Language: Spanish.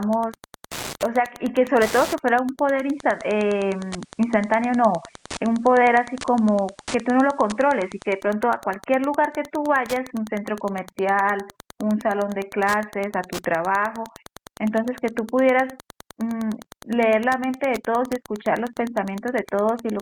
digamos, o sea, y que sobre todo que fuera un poder instan- eh, instantáneo, no, un poder así como que tú no lo controles y que de pronto a cualquier lugar que tú vayas, un centro comercial, un salón de clases, a tu trabajo, entonces que tú pudieras mm, leer la mente de todos y escuchar los pensamientos de todos y lo